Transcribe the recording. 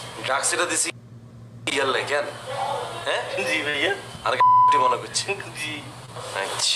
drugs এটা দিছি কেন হ্যাঁ জি ভাইয়া আর মনে করছে জি আচ্ছা